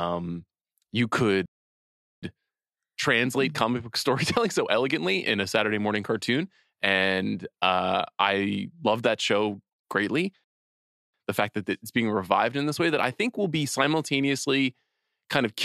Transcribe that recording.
um, you could translate mm-hmm. comic book storytelling so elegantly in a Saturday morning cartoon. And uh, I love that show greatly. The fact that it's being revived in this way that I think will be simultaneously kind of